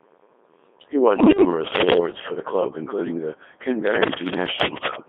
He won numerous awards for the club including the Ken Barrington National Cup.